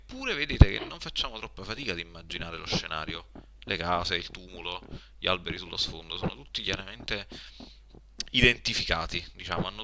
eppure vedete che non facciamo troppa fatica ad immaginare lo scenario. Le case, il tumulo, gli alberi sullo sfondo, sono tutti chiaramente identificati, diciamo, hanno